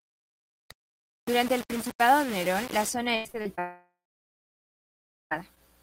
Durante el principado de Nerón, la zona este del